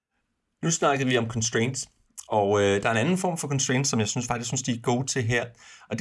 Nu snakkede vi om constraints, og øh, der er en anden form for constraints, som jeg synes faktisk synes, de er gode til her. Og